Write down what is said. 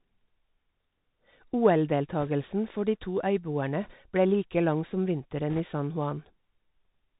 OL-deltagelsen for de to øyboerne ble like lang som vinteren i San Juan.